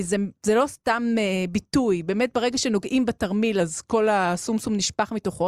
זה, זה לא סתם אה, ביטוי, באמת ברגע שנוגעים בתרמיל, אז כל הסומסום נשפך מתוכו,